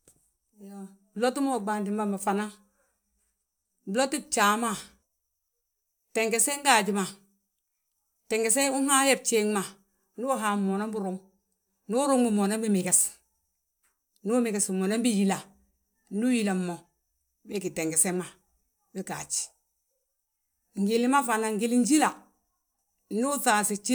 Bloti ma uɓaandu bommu fana, bloti bjaa ma, tengesiŋ gaaji ma, tengesiŋ hú haaye bjéeŋ ma, ndu uhab mo unanbi ruŋ. Ndu uruŋ bi mo unan bi meges, ndu umeges mo unanbi yíila, ndu uyíila mo, bee gi tengesiŋ ma, we gaaj. Ngili ma fana, ngilin jíla ndu uŧaasi